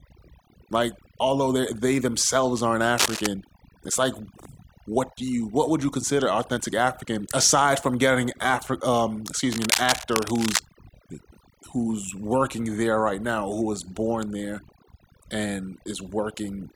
Like, although they they themselves aren't African, it's like, what do you what would you consider authentic African aside from getting Afri- um excuse me an actor who's who's working there right now, who was born there and is working